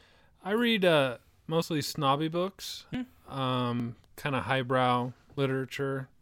I read uh, mostly snobby books, mm-hmm. um, kind of highbrow literature